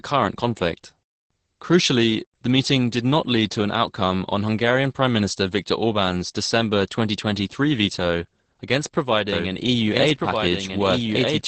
current conflict. Crucially, the meeting did not lead to an outcome on Hungarian Prime Minister Viktor Orban's December 2023 veto against providing an EU aid package worth $82